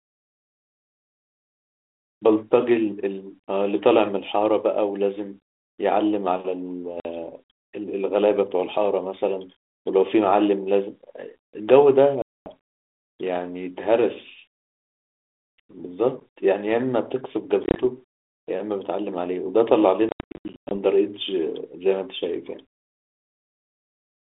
بلطجي ال- ال- آه، اللي طالع من الحارة بقى ولازم يعلم على ال- آه، ال- الغلابة بتوع الحارة مثلا ولو في معلم لازم الجو ده يعني اتهرس بالظبط يعني يا اما بتكسب جبهته يا اما بتعلم عليه وده طلع لنا جيل اندر ايدج زي ما انت شايف يعني